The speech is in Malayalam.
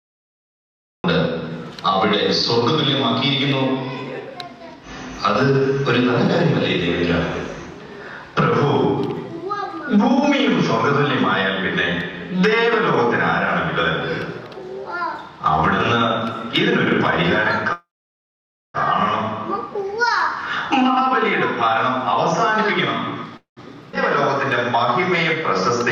തന്റെ കൊണ്ട് അവിടെ സ്വർഗതുല്യമാക്കിയിരിക്കുന്നു അത് ഒരു നല്ല കാര്യമല്ലേ ദേവിക പ്രഭു ഭൂമിയും സ്വർഗതുല്യമായാൽ പിന്നെ ദേവലോകത്തിന് ആരാണ് വികലത് അവിടുന്ന് ഇതിനൊരു പരിഹാരം കാണണം മഹാബലിയുടെ ഭരണം അവസാനിപ്പിക്കണം ദേവലോകത്തിന്റെ മഹിമയും പ്രശസ്തിയും